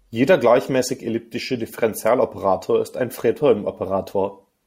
Jeder gleichmäßig elliptische Differentialoperator ist ein Fredholm-Operator.